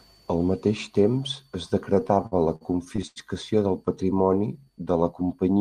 Al mateix temps, es decretava la confiscació del patrimoni de la Companyia